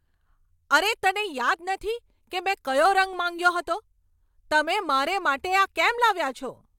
અરે, તને યાદ નથી કે મેં કયો રંગ માંગ્યો હતો? તમે મારે માટે આ કેમ લાવ્યા છો?